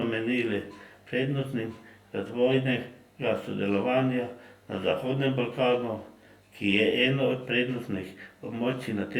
namenili prednostim razvojnega sodelovanja na Zahodnem Balkanu, ki je eno od prednostnih območij na